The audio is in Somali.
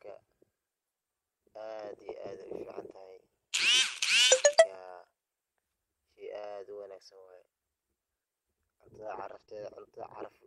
ah aad iyo aad ayey umacantahay marka shey aad uwangsan waye. Cuntada caraf ay